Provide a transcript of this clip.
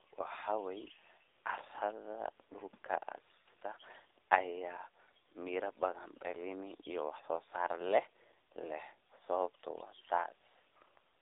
waxa wey carada dulkas aya miira badan dhalini iyo waax so saar leh leh sababto wa sas.